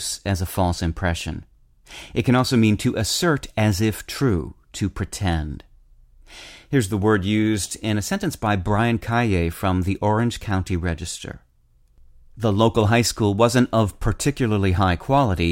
as a false impression. It can also mean to assert as if true, to pretend. Here's the word used in a sentence by Brian Calle from the Orange County Register. The local high school wasn't of particularly high quality,